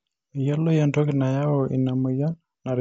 meyioloi entoki nayau ina moyia narish